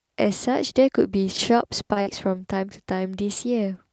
as such there could still be sharp spikes from time to time this year